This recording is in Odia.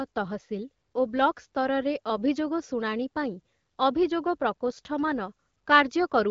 ତହସିଲ୍ ଓ ବ୍ଲକ୍ ସ୍ତରରେ ଅଭିଯୋଗ ଶୁଣାଣି ପାଇଁ ଅଭିଯୋଗ ପ୍ରକୋଷ୍ଠମାନ କାର୍ଯ୍ୟ